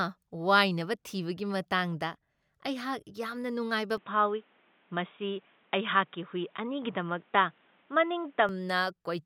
ꯋꯥꯏꯅꯕ ꯊꯤꯕꯒꯤ ꯃꯇꯥꯡꯗ ꯑꯩꯍꯥꯛ ꯌꯥꯝꯅ ꯅꯨꯡꯉꯥꯏꯕ ꯐꯥꯎꯢ, ꯃꯁꯤ ꯑꯩꯍꯥꯛꯀꯤ ꯍꯨꯏ ꯑꯅꯤꯒꯤꯗꯃꯛꯇ ꯃꯅꯤꯡꯇꯝꯅ ꯀꯣꯏꯆꯠ